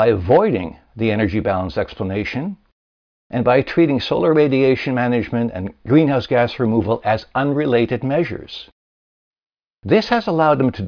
avoiding the energy balance explanation and by treating solar radiation management and greenhouse gas removal as unrelated measures. This has allowed them to